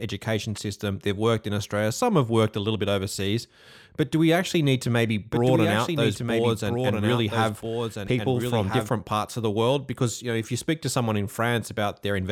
education system. They've worked in Australia. Some have worked a little bit overseas. But do we actually need to maybe broaden out those boards and, and really have people from different parts of the world because you know if you speak to someone in France about their